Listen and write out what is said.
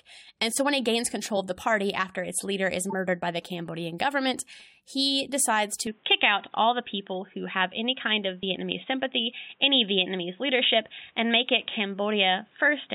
And so when he gains control of the party after its leader is murdered by the Cambodian government, he decides to kick out all the people who have any kind of Vietnamese sympathy, any Vietnamese leadership, and make it Cambodia first